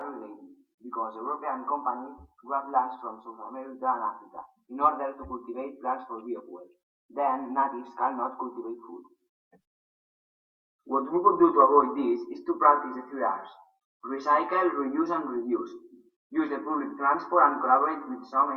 related because European companies grab lands from South America and Africa in order to cultivate plants for biofuel. Then natives cannot cultivate food. What we could do to avoid this is to practice the three R's Recycle, reuse and reduce, use the public transport and collaborate with some